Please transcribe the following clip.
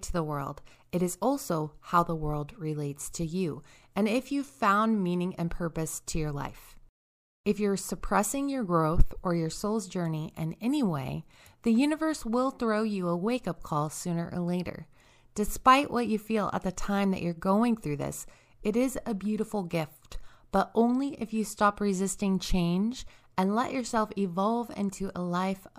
to the world. It is also how the world relates to you, and if you've found meaning and purpose to your life. If you're suppressing your growth or your soul's journey in any way, the universe will throw you a wake up call sooner or later. Despite what you feel at the time that you're going through this, it is a beautiful gift but only if you stop resisting change and let yourself evolve into a life